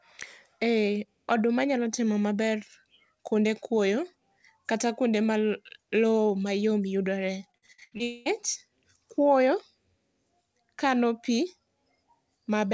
Ee oduma nya timo maber kuonde kuoyo kata kuonde ma loo mayom yudore nikech kuoyo kano pi maber,